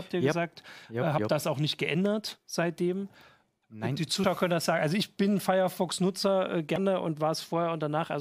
habt ihr yep. gesagt. Yep, äh, habt yep. das auch nicht geändert seitdem. Nein. Die Zuschauer können das sagen. Also ich bin Firefox-Nutzer äh, gerne und war es vorher und danach, also